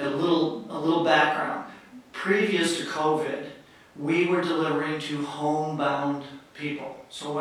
a little a little background. Previous to COVID, we were delivering to homebound people. So